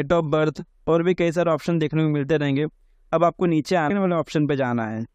of birth और भी कई सारे ऑप्शन देखने को मिलते रहेंगे अब आपको नीचे आना सेकेंड वाले ऑप्शन पे जाना है